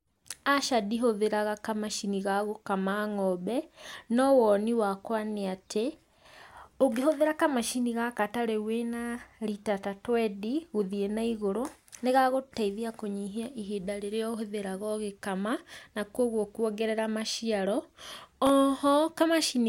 Aca ndihũthĩraga kamacini ga gũkama ng'ombe, no woni wakwa nĩ atĩ ũngĩhũthĩra kamacini gaka ta rĩu wĩna rita ta twendi gũthie na igũrũ nĩgagũteithia kũnyihia ihinda rĩrĩa ũhũthagĩra ũgĩkama, na koguo kuongerera maciaro, oho kamacini